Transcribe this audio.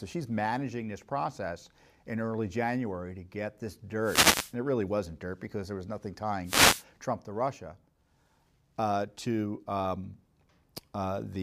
she's managing this process in early January to get this dirt, and it really wasn't dirt because there was nothing tying Cl- Trump to Russia, uh, to um, uh,